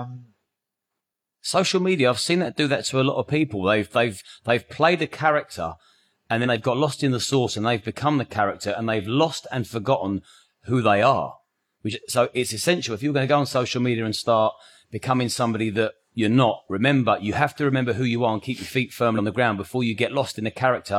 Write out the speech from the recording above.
Um, Social media, I've seen that do that to a lot of people. They've they've they've played a character, and they've got lost in the source, and they've become the character, and they've lost and forgotten who they are. Which so it's essential if you're going to go on social media and start becoming somebody that you're not. Remember, you have to remember who you are and keep your feet firmly on the ground before you get lost in a character,